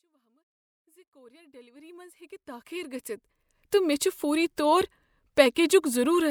چھ وہمہ ز کورئیر ڈلیوری منٛز ہیٚکہ تاخیر گژھتھ، تہٕ مےٚ چھُ فوری طور پیکجک ضرورت۔